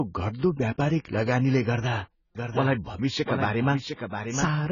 घट्दो व्यापारिक लगानीले गर्दा मलाई भविष्यका बारेमा साह्रै